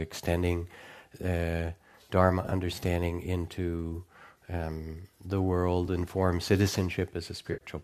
extending uh, Dharma understanding into um, the world and form citizenship as a spiritual